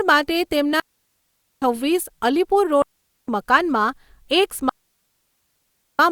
માટે તેમના છવ્વીસ, અલીપુર રોડ મકાનમાં એક કરવામાં